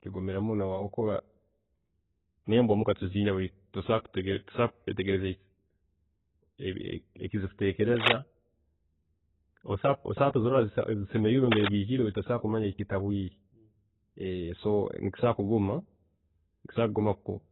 kigumire muno habwokuba nembwa muka tuziine, beitu tosobola kwetegeleza eki ziri kuteekeleza, osobola kuzilora, esemereirwe n’ebihiirwe tosobola kumanya ekigitabwiire, so kisobola kuguma, kisobola kuguma kwo,